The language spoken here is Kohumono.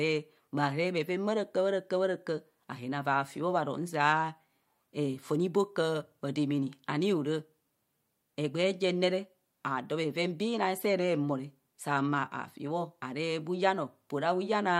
ree bha ree bheven bha raka bha raka bha raka bhahen bhava fj bho bharo nzia er fon iboka bha damaana ani hora egbee jen ne re adoo bhven binai esee re humo re sa humo afi bho aree bhuyan o opoo ra bhuyan